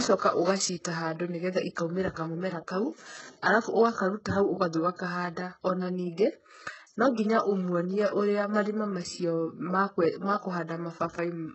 ũgacoka ũgaciita handũ nĩgetha ikaumĩra kamũmera kau, arabu ũgakaruta hau ũgathi ũgakanda. Ona ningĩ, no nginya ũmuonie ũrĩa marima macio ma kũhanda mababaĩ